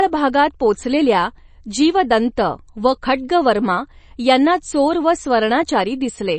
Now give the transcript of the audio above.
भागात पोचलेल्या जीवदन्त व खड्गवर्मा यांना चोर व स्वर्णाचारी दिसले.